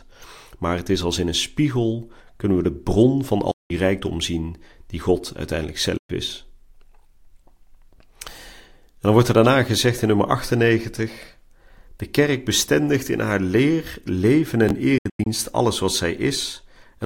Maar het is als in een spiegel kunnen we de bron van al die rijkdom zien die God uiteindelijk zelf is dan wordt er daarna gezegd in nummer 98: De kerk bestendigt in haar leer, leven en eredienst alles wat zij is en